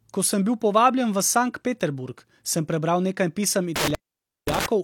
Ko sem bil povabljen v Sankt Peterburg, sem prebral nekaj pisem vojakov